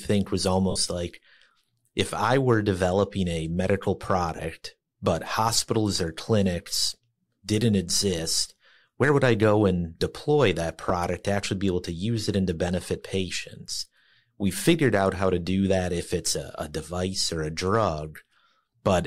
think was almost like if I were developing a medical product, but hospitals or clinics didn't exist, where would I go and deploy that product to actually be able to use it and to benefit patients? We figured out how to do that if it's a, a device or a drug. But